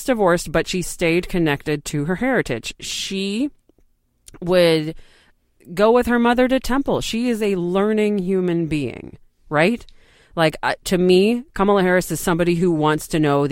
divorced, but she stayed connected to her heritage. She would go with her mother to temple. She is a learning human being, right? Like, uh, to me, Kamala Harris is somebody who wants to know